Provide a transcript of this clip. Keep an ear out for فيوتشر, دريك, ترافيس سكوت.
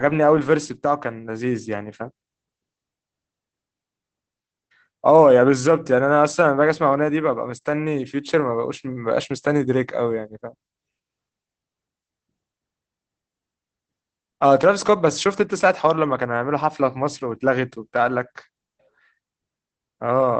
وعجبني قوي الفيرس بتاعه كان لذيذ يعني فاهم اه يعني بالظبط يعني انا اصلا لما باجي اسمع الاغنيه دي ببقى مستني فيوتشر ما بقوش ما بقاش مستني دريك قوي يعني فاهم اه ترافيس سكوت بس شفت انت ساعه حوار لما كانوا هيعملوا حفله في مصر واتلغت وبتاع قال لك اه